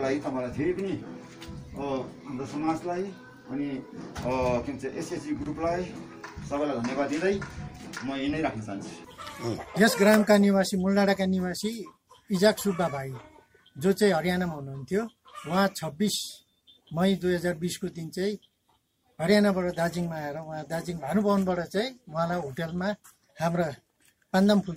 लागि तपाईँलाई फेरि पनि हाम्रो समाजलाई अनि के भन्छ एसएसजी ग्रुपलाई सबैलाई धन्यवाद दिँदै म यही नै राख्न चाहन्छु यस ग्रामका निवासी मुलडाँडाका निवासी इजाक सुब्बा भाइ जो चाहिँ हरियाणामा हुनुहुन्थ्यो उहाँ छब्बिस मई दुई हजार बिसको दिन चाहिँ हरियाणाबाट दार्जिलिङमा आएर उहाँ दार्जिलिङ भानुभवनबाट चाहिँ उहाँलाई होटेलमा हाम्रा पान्दाम